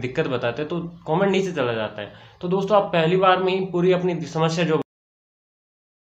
दिक्कत बताते हैं तो कमेंट नीचे चला जाता है तो दोस्तों आप पहली बार में ही पूरी अपनी समस्या जो आपको